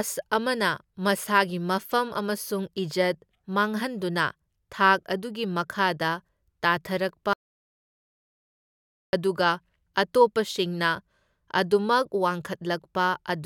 ꯑꯃꯅ ꯃꯁꯥꯒꯤ ꯃꯐꯝ ꯑꯃꯁꯨꯡ ꯏꯖꯠ ꯃꯥꯡꯍꯟꯗꯨꯅ ꯊꯥꯛ ꯑꯗꯨꯒꯤ ꯃꯈꯥꯗ ꯇꯥꯊꯔꯛꯄ ꯑꯗꯨꯒ ꯑꯇꯣꯞꯄꯁꯤꯡꯅ ꯑꯗꯨꯃꯛ ꯋꯥꯡꯈꯠꯂꯛꯄ